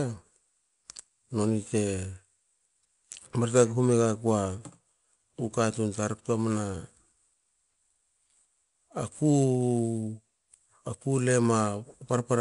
nonte mar taguhu megakua katun tar ktomna aku aku lema parpara